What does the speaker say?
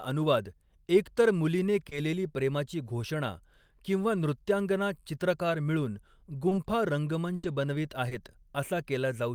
अनुवाद एक तर मुलीने केलेली प्रेमाची घोषणा किंवा नृत्यांगना चित्रकार मिळून गुंफा रंगमंच बनवीत आहेत असा केला जाऊ